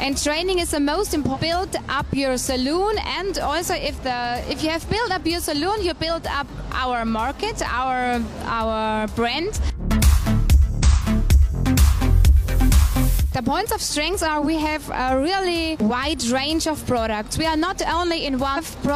And training is the most build up your saloon and also if the if you have built up your saloon, you build up our market, our our brand. The points of strength are we have a really wide range of products. We are not only in one